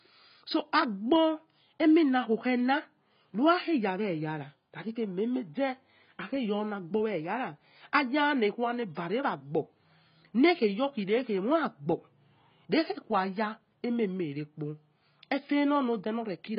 so agbo emina kho okhe luwa ghe ya. Aiya lekhunea leghe vare wagbo nighe moi agbo leghe khuaya ememe rere ekpo, efe lolode hofho kira